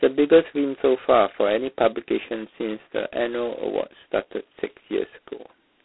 the biggest win so far for any publication since the annual awards started six years ago